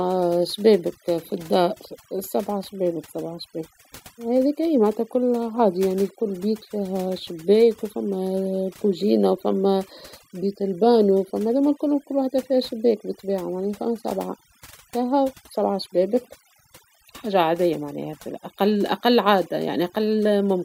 شبابك في الدار، سبعة شبابك سبعة شبابك ، هذيكا هي معناتها كل بيت فيها شباك ، وفما كوزينة ، وفما بيت البانو كل واحدة فيها شباك بالطبيعة ، معناها فما سبعة سبعة شبابك ، حاجة عادي معناها أقل عادة أقل ممكن.